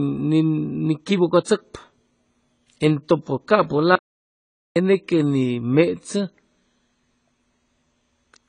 nen ni quivʉcachʉcpa entʉ por capʉ ladu tiene que ni mechʉ